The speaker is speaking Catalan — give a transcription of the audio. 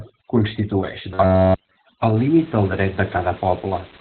constitueix, doncs, el límit del dret de cada poble.